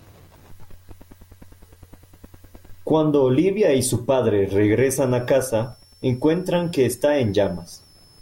Cuando Olivia y su padre regresan a casa, encuentran que está en llamas.